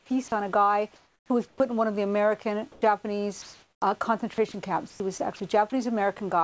piece on a guy who was put in one of the American, Japanese, uh, concentration camps. He was actually a Japanese American guy.